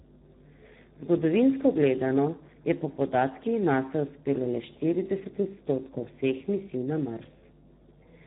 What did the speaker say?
Zgodovinsko gledano, je po podatkih Nase uspelo le štirideset odstotkov vseh misij na Mars.